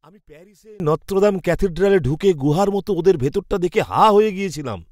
আমি প্যারিসে নত্রোদাম ক্যাথেড্রালে ঢুকে গুহার মতন ওদের ভিতরটা দেখে হাঁ হয়ে গেছিলাম!